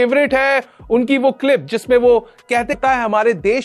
favourite है उनकी वो क्लिप जिसमें वो कहते करता है हमारे देश